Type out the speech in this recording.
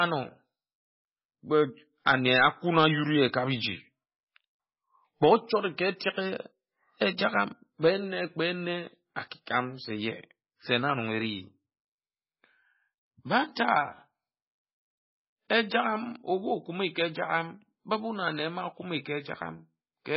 ano but ane akumi ayud ye ka biji kpo ochort ka etek ejagham kpe nne kpe nne aki kam se ye se na nnon eri bań nta Ejagham ebu okumi ka Ejagham bāk ebu na nde mba kumi ka ejagham ka